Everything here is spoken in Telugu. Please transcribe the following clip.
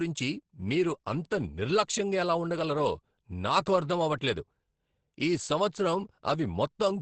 గురించి మీరు అంత నిర్లక్ష్యంగా ఎలా ఉండగలరో నాకు అర్థం అవట్లేదు. ఈ సంవత్సరం అవి మొత్తం